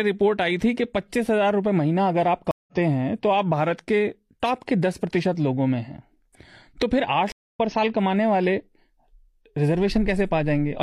report आई थी कि पच्चीस हज़ार रुपये महीना अगर आप कमाते हैं तो आप भारत के टॉप के दस प्रतिशत लोगों में हैं तो फिर आठ पर साल कमाने वाले रिजर्वेशन कैसे पा जाएंगे और